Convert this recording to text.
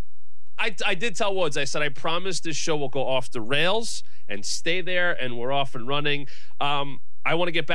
I, I did tell Woods, I said, I promise this show will go off the rails and stay there, and we're off and running. Um, I want to get